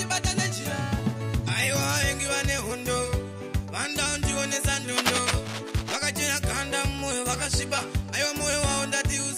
bata nenjira aiwa vengiva vandandionesa ndondo vakachena kanda mumwoyo vakasviba aiwa mwoyo wavo